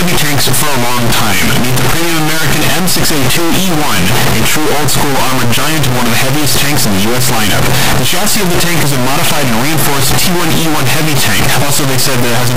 heavy tanks for a long time. Meet the premium American M6A2E1, a true old-school armored giant and one of the heaviest tanks in the US lineup. The chassis of the tank is a modified and reinforced T1E1 heavy tank. Also, they said there hasn't